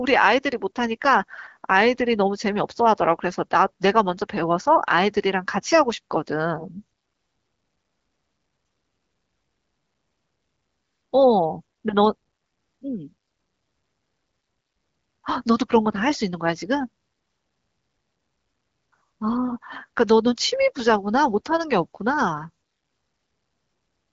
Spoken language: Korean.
우리 아이들이 못하니까 아이들이 너무 재미없어 하더라고. 그래서 나, 내가 먼저 배워서 아이들이랑 같이 하고 싶거든. 어. 근데 너, 음. 헉, 너도 그런 거 다 할 수 있는 거야, 지금? 아, 그니까 너는 취미 부자구나. 못하는 게 없구나.